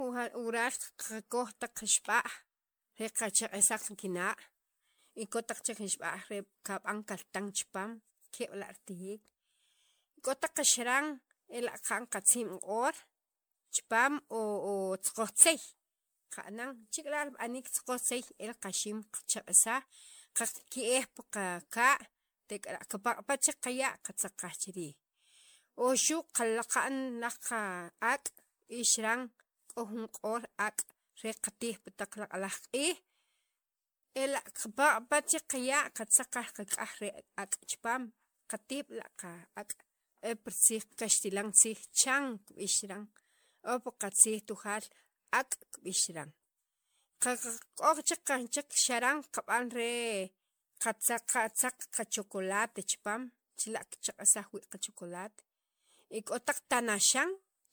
wural qakoj taq ixb'a'j re qachaqajsaj li qakinaq' y k'o nik'yaj chek ixb'a'j kab'an kaltan chipaam ke' b'la' ritijiik k'o taq qaxaran ela' qab'an qatz'im q'or chipaam o o tzoqojtzej qa'nan ce k'ira' rib'aniik choqojtzey el qaxiim qachaq'ajsaj qake'ej pi qaka' tek'ara' kipaq'pat chek qaya' qatzaq qaj chi riij o xu' qalaqan laj qa aak' kib'ix chiran k'o jun q'or aak' re qatij pi taq laq'laj q'iij ela' kipaq'pat chek qaya' qatzaq qaaj qak'aj re aak' chipaam katij b'la' qa aak' kaxtilan tziij chan kib'ix chiran o pi qatziij Tujaal aak' kib'ix chiran qaq k'o nik'yaj chek xaran qab'an re qatzaq qa chocolate chipaam chila' kachq'ajsaj wii' qa chocolate y k'o taq tanaxan